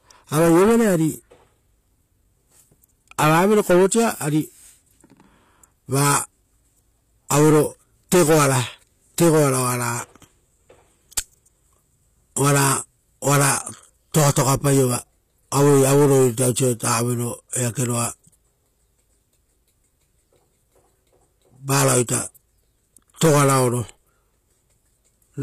avavere ra tegoara togatogapaivere aueroia toga raoro.